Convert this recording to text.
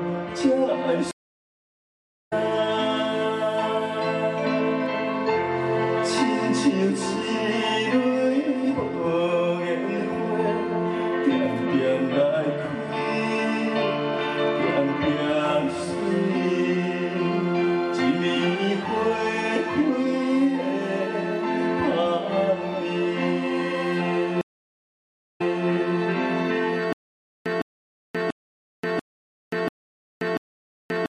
I have